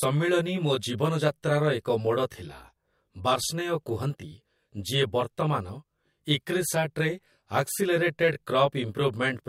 ସମ୍ମିଳନୀ ମୋ ଜୀବନ ଯାତ୍ରାର ଏକ ମୋଡ଼ ଥିଲା", ବାର୍ଷ୍ଣେୟ କୁହନ୍ତି, ଯିଏ ବର୍ତ୍ତମାନ 'ଇକ୍ରିସାଟ୍'ରେ 'ଆକ୍ସିଲେରେଟେଡ୍ କ୍ରପ୍ ଇମ୍ପୃଭ୍‌ମେଣ୍ଟ